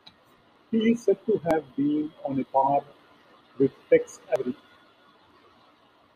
He is said to have been on a par with Tex Avery.